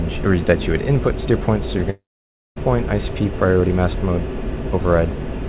or that you would input steer points. So you're going point, ICP, priority master mode, override